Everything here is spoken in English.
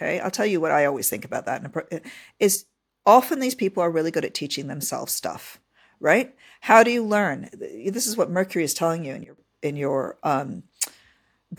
Okay, I'll tell you what I always think about that is often these people are really good at teaching themselves stuff, right? How do you learn? This is what Mercury is telling you in your in your um,